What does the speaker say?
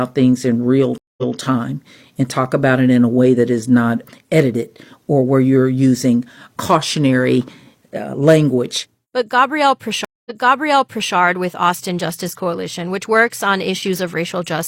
things in real time and talk about it in a way that is not edited or where you're using cautionary uh, language. But Gabrielle Prichard with Austin Justice Coalition, which works on issues of racial